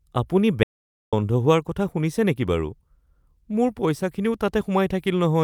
আপুনি বন্ধ হোৱাৰ কথা শুনিছে নেকি বাৰু? মোৰ পইচাখিনিও তাতে সোমাই থাকিল নহয়